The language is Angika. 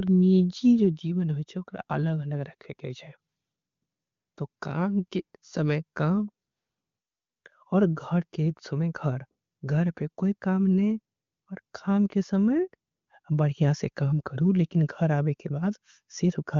और नीजी जो जीवन। हो चाहिए उपका अलग नग रखे चाहिए तो काम के। समय काम और घर के समय घर घर पे कोई काम। नहीं और काम के समय बाद यहाँ से काम करो। लेकिन घर आवे के बाद, सिर्फ घर